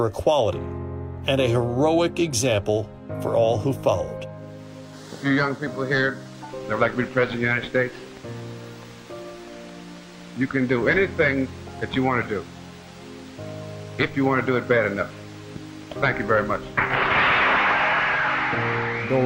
equality, and a heroic example for all who followed. A few young people here that would like to be president of the United States. You can do anything that you want to do, if you want to do it bad enough. Thank you very much. Bill